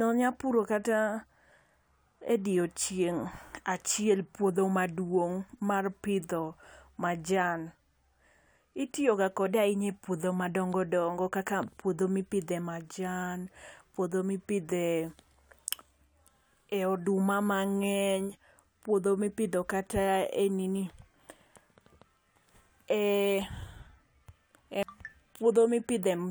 nyapuro kata odiochieng' achiel puodho maduong' mar pidho majan. Itiyoga kode ahinya e puodho madongo dongo kaka puodho mipidhe majan. Puodho mipidhe oduma mang'eny. Puodho mipidhe kata puodho mipidhe